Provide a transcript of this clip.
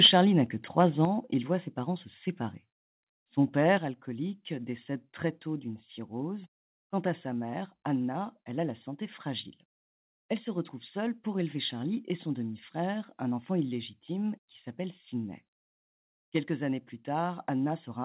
Charlie n'a que trois ans, il voit ses parents se séparer. Son père, alcoolique, décède très tôt d'une cirrhose. Quant à sa mère, Anna, elle a la santé fragile. Elle se retrouve seule pour élever Charlie et son demi-frère, un enfant illégitime qui s'appelle Sidney. Quelques années plus tard, Anna sera